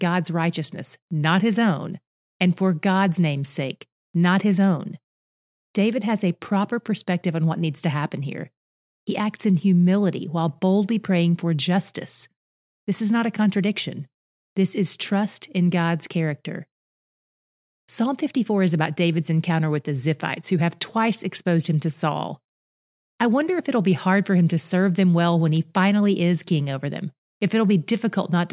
God's righteousness, not his own, and for God's name's sake, not his own. David has a proper perspective on what needs to happen here. He acts in humility while boldly praying for justice. This is not a contradiction. This is trust in God's character. Psalm 54 is about David's encounter with the Ziphites, who have twice exposed him to Saul. I wonder if it'll be hard for him to serve them well when he finally is king over them, if it'll be difficult not